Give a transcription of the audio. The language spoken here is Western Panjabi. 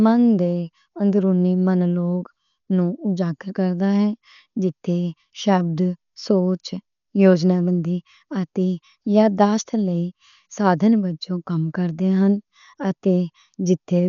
من دے اندرونی منولوگ نوں جا کے کردے ہن، جتھے شبد، سوچ، یوجنا بندی اتے یادداشت والے سادھن وجوں کم کردے ہن۔ اتے جتھے